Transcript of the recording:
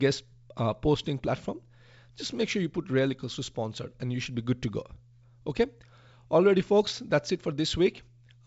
guest uh, posting platform, just make sure you put rel equals to sponsored and you should be good to go. Okay? Alrighty, folks, that's it for this week.